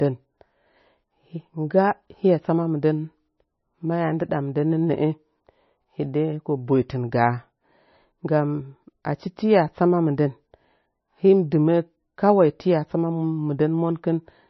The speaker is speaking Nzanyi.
dən ngga hiya tsama mɨndən mayandɨɗa mɨndə nɨn nə’ə hideko boitɨn gaa ngganu achi tiya tsama mɨndən hini dɨmə’ə kwai tiya tsama mɨndɨn monkɨn